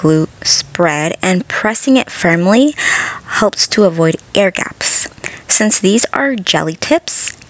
glue spread and pressing it firmly helps to avoid air gaps. Since these are jelly tips,